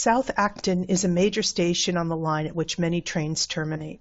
South Acton is a major station on the line at which many trains terminate.